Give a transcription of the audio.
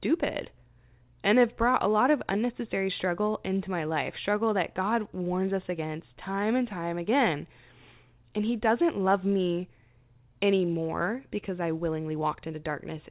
stupid and have brought a lot of unnecessary struggle into my life, struggle that God warns us against time and time again. And He doesn't love me anymore because I willingly walked into darkness